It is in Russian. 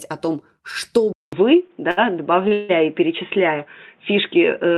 о том, чтобы вы, да, добавляя и перечисляя фишки э, своего